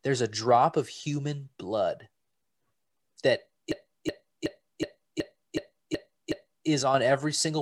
There's a drop of human blood that is on every single